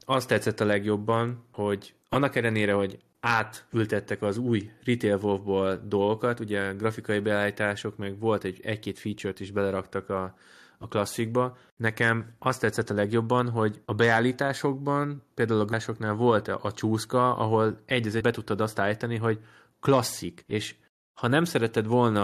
azt tetszett a legjobban, hogy annak ellenére, hogy átültettek az új Retail Wolf-ból dolgokat, ugye grafikai beállítások, meg volt egy, egy-két feature-t is beleraktak a, a klasszikba. Nekem azt tetszett a legjobban, hogy a beállításokban, például a beállításoknál volt a csúszka, ahol egy az egybe be tudtad azt állítani, hogy klasszik, és ha nem szeretted volna